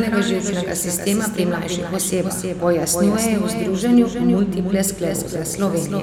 centralnega živčnega sistema pri mlajših osebah, pojasnjujejo v Združenju multiple skleroze